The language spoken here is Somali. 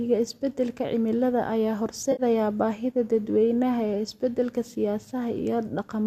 isbedelka cimilada ayaa horseedaya baahida dadweynaha ee isbeddelka siyaasadaha iyo dhaqamada